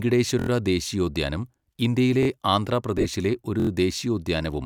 വെങ്കിടേശ്വര ദേശീയോദ്യാനം, ഇന്ത്യയിലെ ആന്ധ്രാപ്രദേശിലെ ഒരു ദേശീയോദ്യാനവും,